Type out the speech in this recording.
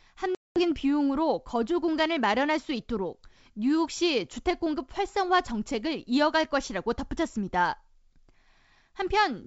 합리적인 비용으로 거주 공간을 마련할 수 있도록 뉴욕시 주택 공급 활성화 정책을 이어갈 것이라고 덧붙였습니다. 한편